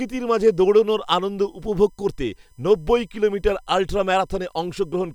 প্রকৃতির মাঝে দৌড়ানোর আনন্দ উপভোগ করতে নব্বই কিলোমিটার আল্ট্রা ম্যারাথনে অংশগ্রহণ